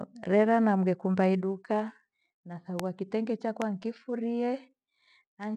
rera na mghekumba iduka. Nasaghua kitenge chakwa nkifurie